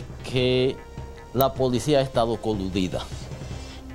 que la policía ha estado coludida